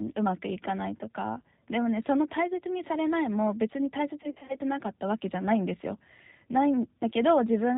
うまくいかないとか、でもね、その大切にされないも別に大切にされてなかったわけじゃないんですよ。ないんだけど、自分